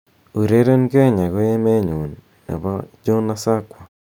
ureren kenya ko emeenyun nepo jona sakwa